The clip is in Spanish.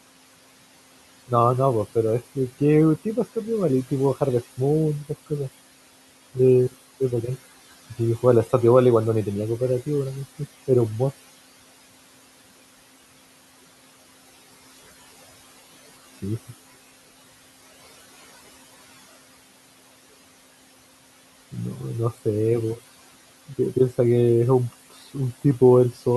No, no, pues, pero es que, que tipo Stardew Valley, tipo Harvest Moon y esas cosas. Eh, es bacán. Sí, Yo jugaba al Stardew Valley cuando ni tenía cooperativo la cuestión. Era un mod. Sí, sí. No, no sé, po. Pi- Piensa que es un, un tipo él